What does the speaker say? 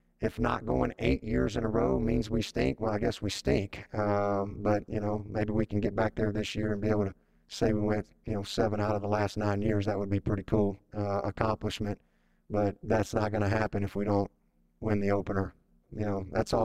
if not going eight years in a row means we stink, well, I guess we stink. Uh, but, you know, maybe we can get back there this year and be able to say we went, you know, seven out of the last nine years. That would be pretty cool uh, accomplishment. But that's not going to happen if we don't win the opener. You know, that's all